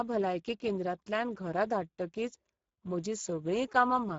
भलायकी केंद्रांतल्यान घरा धाडटकीच म्हजीं सगळीं कामां